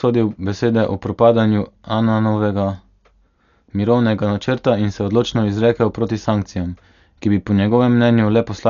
obsodil besede o propadanju Annanovega mirovnega načrta in se odločno izrekel proti sankcijam, ki bi po njegovem mnenju le